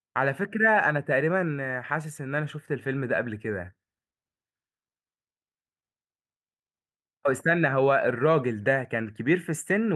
على فكرة انا تقريبا حاسس ان انا شفت الفيلم ده قبل كده أو استنى هو الراجل ده كان كبير في السن